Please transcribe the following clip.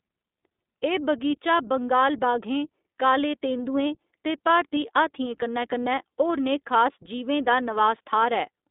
एह्‌‌ बगीचा बंगाल बाघें, काले तेंदुएं ते भारती हाथियें कन्नै कन्नै होरनें खास जीवें दा नवास थाह्‌‌‌र ऐ।